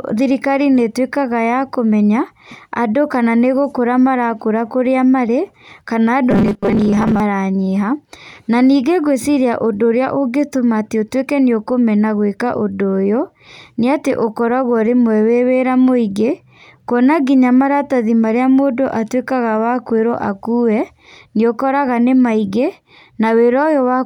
thirikari nĩ ĩtuĩkaga yakũmenya, andũ kana nĩ gũkũra marakũra kũrĩa marĩ, kana andũ nĩ kũnyiha maranyiha. Na ningĩ gwĩciria ũndũ ũrĩa ũngĩtũma atĩ ũtuĩke nĩ ũkũmena gwĩka ũndũ ũyũ, nĩ atĩ rĩmwe ũkoragwo wĩ wĩra mũingĩ, kuona ngina maratathi marĩa mũndũ atuĩkaga wa kwĩrwo akuue, nĩ ũkoraga nĩ maingĩ, na wĩra ũyũ wa